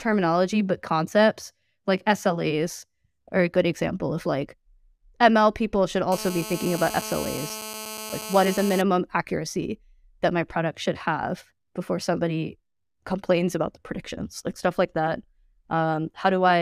terminology but concepts. Like SLAs are a good example of like ML people should also be thinking about SLAs. Like, what is a minimum accuracy that my product should have before somebody complains about the predictions? Like, stuff like that. Um, how do I